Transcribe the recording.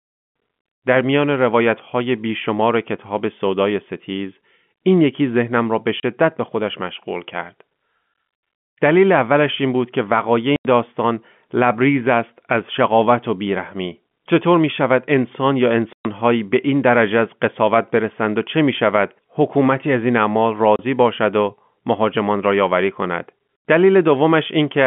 در میان روایت های بیشمار کتاب سودای ستیز این یکی ذهنم را به شدت به خودش مشغول کرد. دلیل اولش این بود که وقایع این داستان لبریز است از شقاوت و بیرحمی. چطور می شود انسان یا انسانهایی به این درجه از قصاوت برسند و چه می شود حکومتی از این اعمال راضی باشد و مهاجمان را یاوری کند دلیل دومش این که